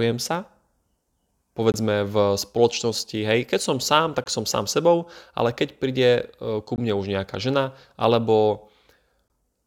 sa, povedzme v spoločnosti, hej, keď som sám, tak som sám sebou, ale keď príde e, ku mne už nejaká žena, alebo